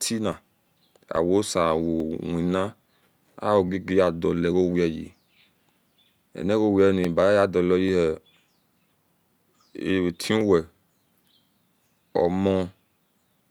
gotina owosawo wina owogie ayedile goweyi anagaweni bahidulanie akiuwe omo